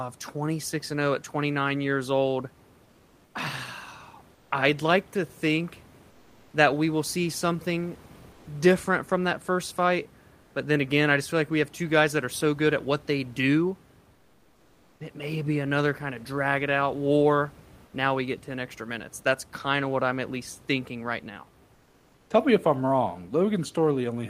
26 and 0 at 29 years old. I'd like to think that we will see something different from that first fight. But then again, I just feel like we have two guys that are so good at what they do it may be another kind of drag it out war. Now we get 10 extra minutes. That's kind of what I'm at least thinking right now. Tell me if I'm wrong. Logan Storley only